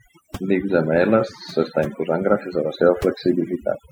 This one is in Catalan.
l'XML s'està imposant gràcies a la seva flexibilitat.